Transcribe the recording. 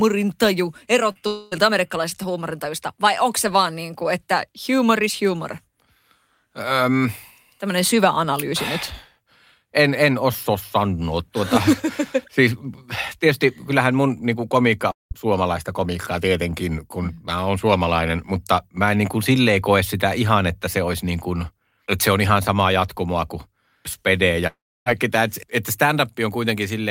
huumorintaju erottuu sieltä amerikkalaisesta huumorintajusta, vai onko se vaan niin kuin, että humor is humor? Öm, Tämmöinen syvä analyysi nyt. En, en osso sanoa tuota. siis tietysti kyllähän mun niin kuin komiikka suomalaista komiikkaa tietenkin, kun mä oon suomalainen, mutta mä en niin kuin silleen koe sitä ihan, että se olisi niin kuin, että se on ihan samaa jatkumoa kuin – spede ja kaikki tämä. Että stand-up on kuitenkin silleen